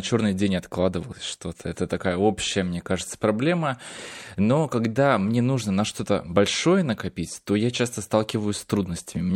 черный день откладывалось что-то. Это такая общая, мне кажется, проблема. Но когда мне нужно на что-то большое накопить, то я часто сталкиваюсь с трудностями. Мне